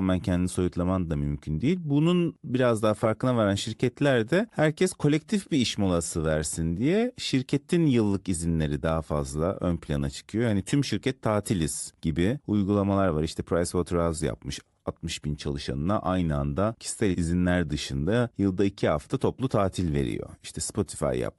kendini soyutlaman da mümkün değil. Bunun biraz daha farkına varan şirketler de herkes kolektif bir iş molası versin diye şirketin yıllık izinleri daha fazla ön plana çıkıyor. Yani tüm şirket tatiliz gibi uygulamalar var. İşte Pricewaterhouse yapmış, 60 bin çalışanına aynı anda kişisel izinler dışında yılda 2 hafta toplu tatil veriyor. İşte Spotify